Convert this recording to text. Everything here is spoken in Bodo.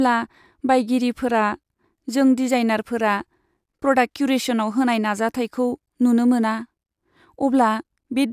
बायगिरिफोरा जों डिजाइनारफोरा प्रडाक्ट क्यूरेशनआव होनाय नाजाथायखौ नुनो मोना, अब्ला बे